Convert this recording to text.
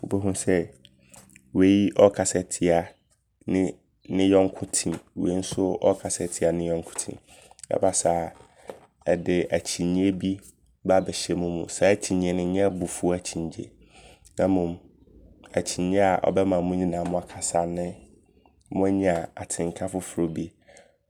wobɛhu sɛ wei ɔɔkasa tiane yɔnko team. Ɛbasaa ɛde akyinnye bi ba bɛhyɛ wo mu. Saa akyinnye no nyɛ abufuo akyinnye. Na mmom akyinnye a ɔbɛma mo nyinaa moakasa ne moanya atenka foforɔ.